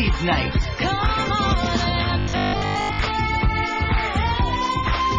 night.